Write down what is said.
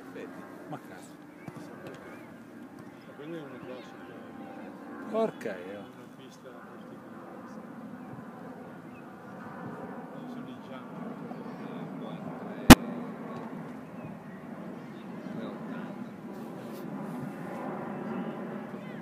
effetti. Ma cazzo. Ma quello è uno grosso. Cioè. Porca okay.